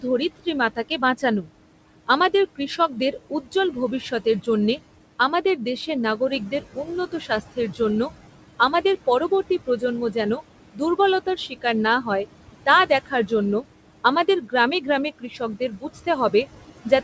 ধরিত্রীমাকে বাঁচানো, আমাদের কৃষকদের উজ্জ্বল ভবিষ্যতের জন্যে, আমাদের দেশের নাগরিকদের উন্নত স্বাস্থ্যের জন্য আমাদের পরবর্তী প্রজন্ম যেন দুর্বলতার শিকার না হয়, তা দেখার জন্য আমাদের গ্রামে গ্রামে কৃষকদের বুঝতে হবে, যাতে